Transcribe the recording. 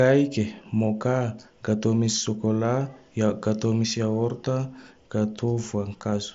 kaiky, môkà, gatô misy sôkôlà, ya-gatô misy yaorta, gatô voankazo.